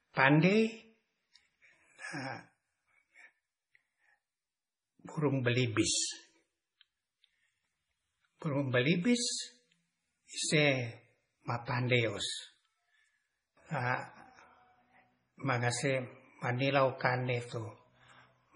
pandei nurung belibis. burung belibis ise mapandeos manase maniau kanditu